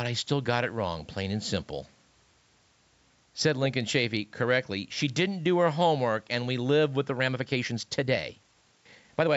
I still got it wrong, plain and simple. Said Lincoln Chafee correctly, she didn't do her homework, and we live with the ramifications today. By the way, I